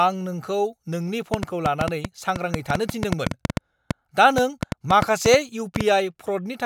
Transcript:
आं नोंखौ नोंनि फ'नखौ लानानै सांग्राङै थानो थिन्दोंमोन। दा नों माखासे इउ.पि.आइ. फ्र'डनि